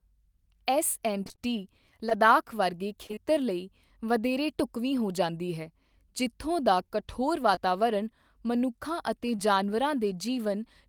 S&T Ladakh ਵਰਗੇ ਖੇਤਰ ਲਈ ਵਧੇਰੇ ਢੁੱਕਵੀਂ ਹੋ ਜਾਂਦੀ ਹੈ ਜਿਥੋਂ ਦਾ ਕਠੋਰ ਵਾਤਾਵਰਣ ਮਨੁੱਖਾਂ ਅਤੇ ਜਾਨਵਰਾਂ ਦੇ ਜੀਵਨ